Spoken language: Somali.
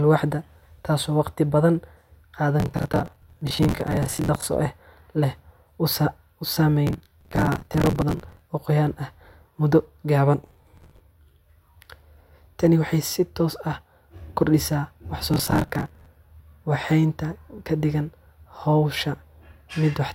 alwaaxda, taasoo waqti badan qaadan karta, mishiinka ayaa si dhaqso leh u sameyn kara tiro badan oo goyn ah muddo gaaban. Tani waxay si toos ah u kordhisaa wax-soo-saarka, waxayna ka dhigtaa hawsha mid